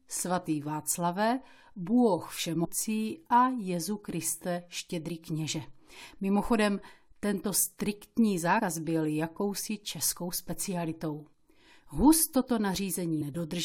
Svatý Václave, Bůh všemohoucí a Jezu Kriste štědrý kněže. Mimochodem, tento striktní zákaz byl jakousi českou specialitou. Hus toto nařízení nedodržel